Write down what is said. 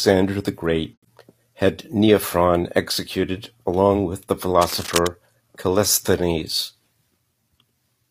Alexander the Great had Neophron executed along with the philosopher Callisthenes.